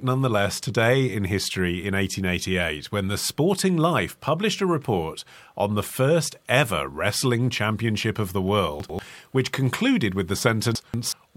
nonetheless today in history in 1888 when The Sporting Life published a report on the first ever wrestling championship of the world, which concluded with the sentence,